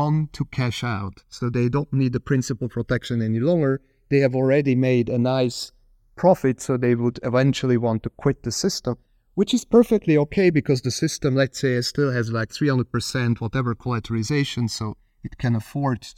want to cash out. So they don't need the principal protection any longer. They have already made a nice profit, so they would eventually want to quit the system, which is perfectly okay because the system, let's say, still has like 300% whatever collateralization, so it can afford